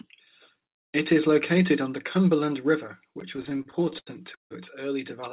It is located on the Cumberland River, which was important to its early